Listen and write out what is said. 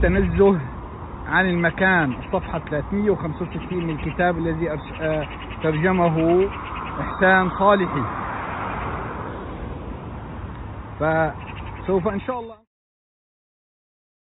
التنزه عن المكان الصفحة 365 من الكتاب الذي آه، ترجمه إحسان صالحي فسوف إن شاء الله أنقل كل الأفكار لكن